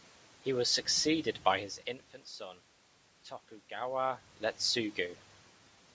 He was succeeded by his infant son, Tokugawa Ietsugu.